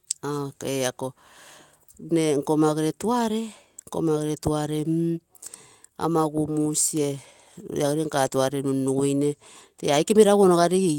Nne nkomma gere tuare, ama ugusie lagere nkomma tuare nunnuguine tee aike meragu onogarei